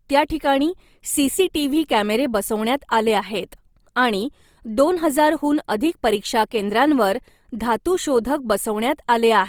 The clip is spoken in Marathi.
त्या ठिकाणी सीसीटीव्ही कॅमेरे बसवण्यात आले आहेत आणि दोन हजारहून अधिक परीक्षा केंद्रांवर धातू शोधक बसवण्यात आले